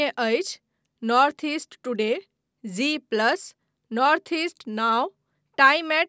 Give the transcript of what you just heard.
अछि North East Today, Zee plus, Northeast Now, Time8